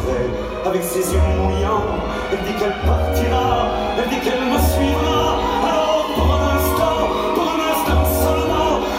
avec ses yeux mouillants, elle dit qu'elle partira, elle dit qu'elle me suivra, alors pour un instant, pour un instant seulement,